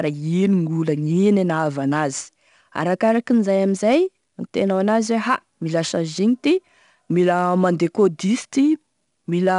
ino gn'olagny, ino e nahavy an'azy, arakarakin' izay amizay agnitenao an'azy hoe ah mila sazigny ity, mila mandeha codis ty, mila